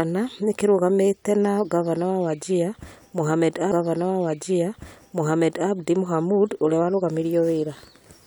nĩ kĩrũgamĩte na Ngavana wa Wajir, Mohamed Abdi Mohamud, ũrĩa warũgamirio wĩra.